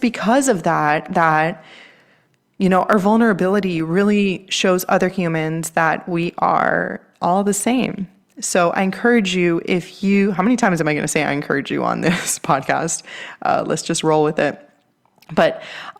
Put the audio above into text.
because of that that, you know, our vulnerability really shows other humans that we are all the same. So I encourage you if you, how many times am I going to say I encourage you on this podcast? Uh, let's just roll with it. But